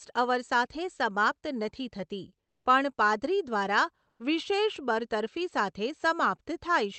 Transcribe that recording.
અવર સાથે સમાપ્ત નથી થતી પણ પાદરી દ્વારા વિશેષ બરતરફી સાથે સમાપ્ત થાય